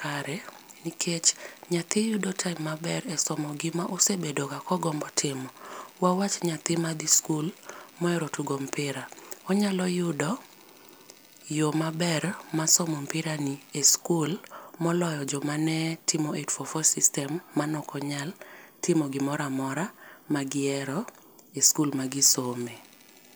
kare nikech nyathi yudo time ma ber e somo gi ma osebdo ga ka ogombo timo wach nyathi ma dhi skul ma ohero tugo mpira, onyalo yudo yo ma ber mar somo opira ni e skul moloyo jo ma ne timo eight four four system mane okonyal timo gi moro amora ma ne gi hero e skul mane gi some.